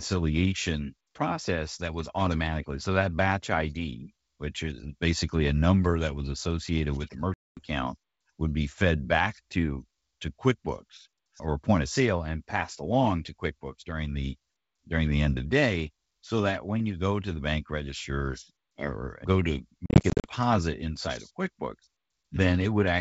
reconciliation process that was automatically. So that batch ID, which is basically a number that was associated with the merchant account, would be fed back to to QuickBooks or point of sale and passed along to QuickBooks during the during the end of the day, so that when you go to the bank registers or go to make a deposit inside of QuickBooks, then it would